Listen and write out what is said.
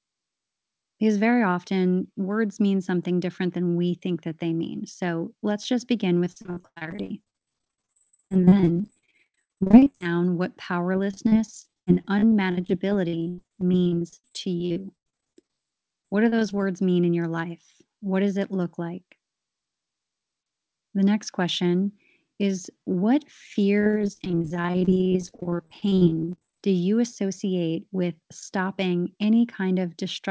Because very often words mean something different than we think that they mean. So let's just begin with some clarity. And then write down what powerlessness and unmanageability means to you. What do those words mean in your life? What does it look like? The next question is what fears, anxieties, or pain do you associate with stopping any kind of destructive